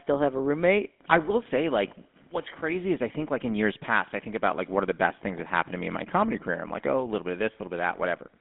still have a roommate. I will say, like, what's crazy is I think, like, in years past, I think about, like, what are the best things that happened to me in my comedy career? I'm like, oh, a little bit of this, a little bit of that, whatever.